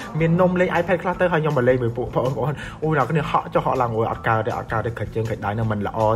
មាននំលេង iPad ខ្លះទៅហើយខ្ញុំមកលេងមួយពួកបងប្អូនអូអ្នកនហក់ចុះហក់ឡើងអូអត់កើតទេអត់កើតទេខិតជើងខិតដៃហ្នឹងមិនល្អ